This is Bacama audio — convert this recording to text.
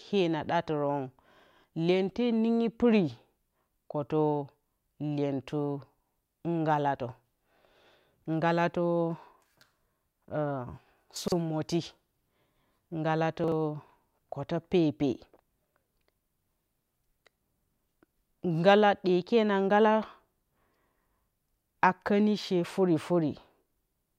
ee na ɗatɨrǝn lyente pɨri kotǝ lyentɨ ngalatǝ. ngalatú sɨ mǝti. ngalatǝ kǝte pepe, ngala ɗyeke na ngalaa a kǝni she furifuri